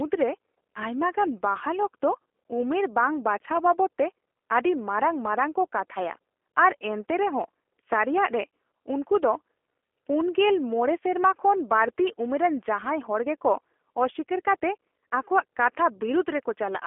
ᱢᱩᱫᱰᱨᱮ ᱟᱭᱢᱟᱜᱟᱱ ᱵᱟᱦᱟᱞ ᱚᱠᱛᱚ ᱩᱢᱮᱨ ᱵᱟᱝ ᱵᱟᱪᱷᱟᱣ ᱵᱟᱵᱚᱫᱛᱮ ᱟᱹᱰᱤ ᱢᱟᱨᱟᱝ ᱢᱟᱨᱟᱝ ᱠᱚ ᱠᱟᱛᱷᱟᱭᱟ ᱟᱨ ᱮᱱᱛᱮᱦᱚᱸ ᱥᱟᱹᱨᱤᱭᱟᱜ ᱨᱮ, ᱩᱝᱠᱩ ᱫᱚ ᱔᱕ ᱥᱮᱨᱢᱟ ᱠᱷᱚᱱ ᱵᱟᱹᱲᱛᱤ ᱩᱢᱮᱨᱟᱱ ᱡᱟᱦᱟᱭ ᱦᱚᱲ ᱜᱮᱠᱚ ᱚᱥᱤᱠᱟᱹᱨ ᱠᱟᱛᱮᱜ ᱟᱠᱚᱣᱟᱜ ᱠᱟᱛᱷᱟ ᱵᱤᱨᱩᱫᱷ ᱨᱮᱠᱚ ᱪᱟᱞᱟᱜᱼᱟ